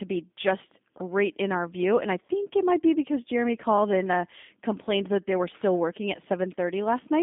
to be just right in our view. And I think it might be because Jeremy called and uh, complained that they were still working at seven thirty last